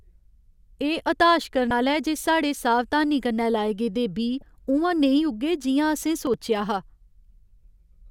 एह् हताश करने आह्‌ला ऐ जे साढ़े सावधानी कन्नै लाए गेदे बीऽ उ'आं नेईं उग्गे जि'यां असें सोचेआ हा ।